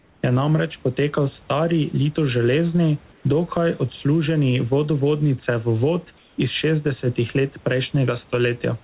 je namreč potekal stari litoželezni, dokaj odsluženi vodovodni cevovod iz šestdesetih let prejšnjega stoletja.